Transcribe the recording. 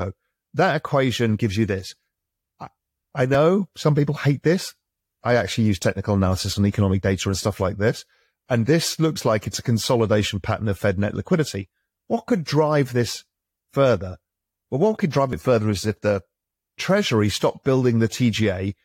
That equation gives you this. I, I know some people hate this. I actually use technical analysis and economic data and stuff like this. And this looks like it's a consolidation pattern of Fed net liquidity. What could drive this further? Well, what could drive it further is if the Treasury stopped building the TGA